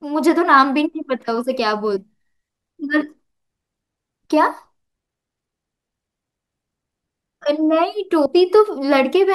मुझे तो नाम भी नहीं पता उसे क्या बोलते मगर क्या नहीं टोपी तो लड़के